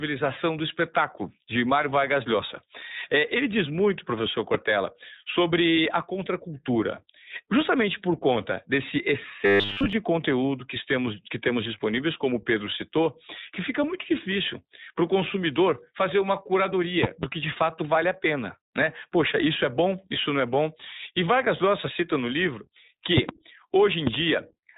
Civilização do Espetáculo, de Mário Vargas Llosa. É, ele diz muito, professor Cortella, sobre a contracultura, justamente por conta desse excesso de conteúdo que temos, que temos disponíveis, como o Pedro citou, que fica muito difícil para o consumidor fazer uma curadoria do que de fato vale a pena. Né? Poxa, isso é bom, isso não é bom. E Vargas Llosa cita no livro que, hoje em dia,